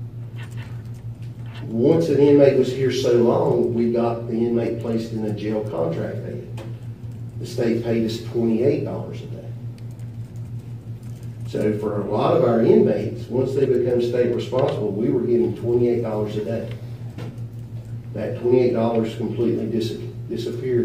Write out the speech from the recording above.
Once an inmate was here so long, we got the inmate placed in a jail contract aid. The state paid us $28 a day. So for a lot of our inmates, once they become state responsible, we were getting $28 a day. That $28 completely dis disappeared